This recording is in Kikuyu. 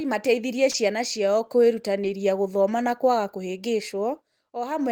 mateithirie ciana ciao kwĩrutanĩria gũthoma na kwaga kũhĩngĩcwo, o hamwe